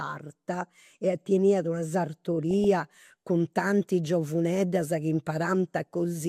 sarta, e teniat una sartoria cun tantis giovuneddas chi imparant a cosiri,